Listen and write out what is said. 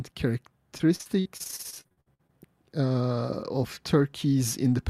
characteristics uh, of Turkey's